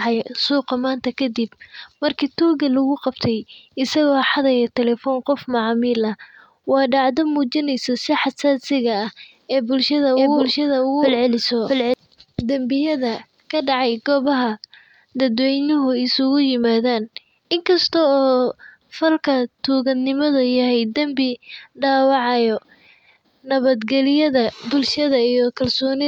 dhacay suuqa maanta kadib markii toogga lagu qabtay isagoo xadaya telefoon qof macamiil ah waa dhacdo muujinayso si xasan sida ah ee bulshada ugu falceliso dambiyada ka dhacay goobaha dadweynuhu isugu yimaadaan inkastoo falka toggannimada yahay dambi dhaawacayo nabadgelyada bulshada iyo kalsoonida